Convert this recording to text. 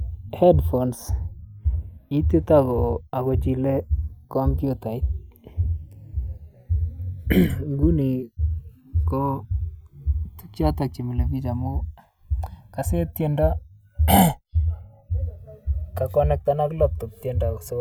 headphones itiit akochilee kompyutait, ng'uni kochotok chemile biik amuu kasee tiendo, kakonekten ak laptop tiendo